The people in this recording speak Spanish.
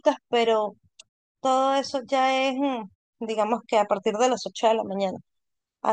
pero todo eso ya es, mm, digamos que a partir de las 8 de la mañana.